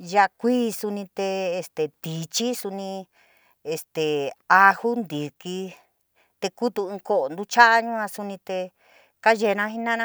ya’a kuii, este tichii, suni este aju, ntíkí, te kuutu ínn ko’o ntucha’a yua, suni te kaayena jenora